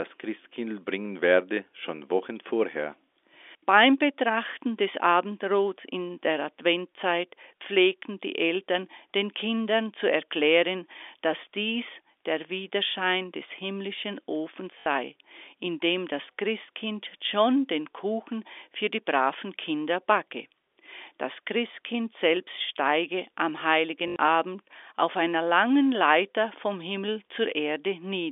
das Christkindl bringen werde, schon Wochen vorher. Beim Betrachten des Abendrots in der Adventzeit pflegten die Eltern den Kindern zu erklären, dass dies der Widerschein des himmlischen Ofens sei, in dem das Christkind schon den Kuchen für die braven Kinder backe. Das Christkind selbst steige am heiligen Abend auf einer langen Leiter vom Himmel zur Erde nieder.